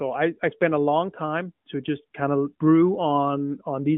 so I, I spend a long time to just kind of brew on on these